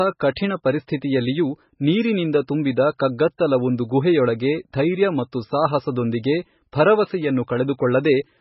ಕಠಿಣ ಪರಿಸ್ಥಿತಿಯಲ್ಲಿಯೂ ನೀರಿನಿಂದ ತುಂಬಿದ ಕಗ್ಗತ್ತಲ ಒಂದು ಗುಹೆಯೊಳಗೆ ಧೈರ್ಯ ಮತ್ತು ಸಾಹಸದೊಂದಿಗೆ ಭರವಸೆಯನ್ನು ಕಳೆದುಕೊಳ್ಳದೇ